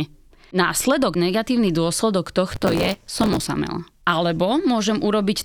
Následok, negatívny dôsledok tohto je som osamela. Alebo môžem urobiť